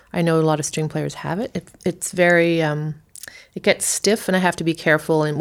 I know a lot of string players have it. it it's very, um, it gets stiff, and I have to be careful and